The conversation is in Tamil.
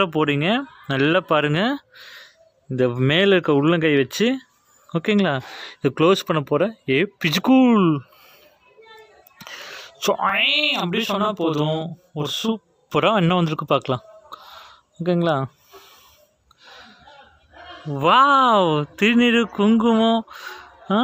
போகிறீங்க நல்லா பாருங்கள் இந்த மேலே இருக்க உள்ளங்கை வச்சு ஓகேங்களா இதை க்ளோஸ் பண்ண போகிறேன் ஏ பிஜுக்கூல் ஸோ அப்படி சொன்னால் போதும் ஒரு சூப்பராக என்ன வந்திருக்கு பார்க்கலாம் ஓகேங்களா வா திருநீர் குங்குமம்